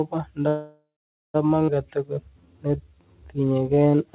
agopo ndo mong'u agetugul netinyeng'en